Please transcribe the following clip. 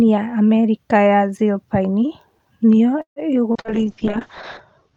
ya Amerika ya Zilpine nĩyo ĩgũtwarithia